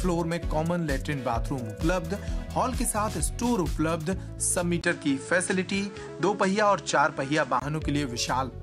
floor में common latrine bathroom उपलब्ध hall के साथ स्टोर उपलब्ध सब मीटर की फैसिलिटी दो पहिया और चार पहिया वाहनों के लिए विशाल